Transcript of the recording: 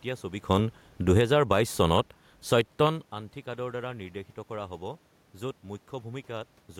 ছবিখন ২০২২ চনত সত্যন আন্থিকাডৰ দ্বাৰা নিৰ্দ্দেশিত কৰা হ’ব, য’ত মুখ্য ভূমিকাত